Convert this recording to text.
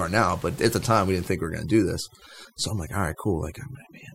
are now, but at the time we didn't think we were going to do this. So I'm like, all right, cool. Like, I'm man,